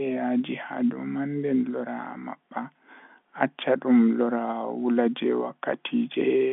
hokkataaji